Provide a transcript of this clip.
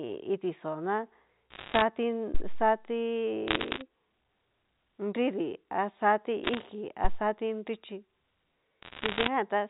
itixó ná xarti xatí nridi axati iki, axiti nrichí, kitijan ta